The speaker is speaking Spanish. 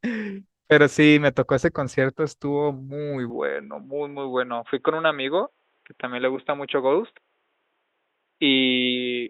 pero sí, me tocó ese concierto, estuvo muy bueno, muy, muy bueno. Fui con un amigo que también le gusta mucho Ghost. ¿Y